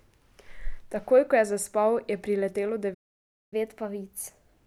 Takoj, ko je zaspal, je priletelo devet pavic.